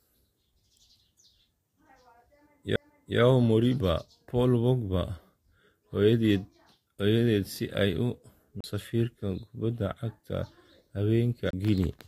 Yeo Moriba: Paul Pogba hooyadeed si ay u safiirka kubbadda cagta haweenka Guinea